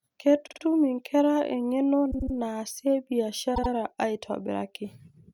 Ketum inkera eng'eno naasie biashara aitobiraki.